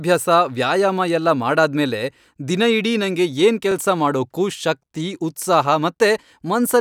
ಯೋಗಾಭ್ಯಾಸ, ವ್ಯಾಯಾಮ ಎಲ್ಲ ಮಾಡಾದ್ಮೇಲೆ ದಿನ ಇಡೀ ನಂಗೆ ಏನ್ ಕೆಲ್ಸ ಮಾಡೋಕ್ಕೂ ಶಕ್ತಿ, ಉತ್ಸಾಹ ಮತ್ತೆ ಮನ್ಸಲ್ಲಿ